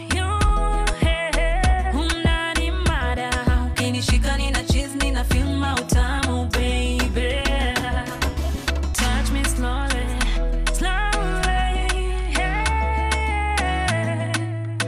filma utamu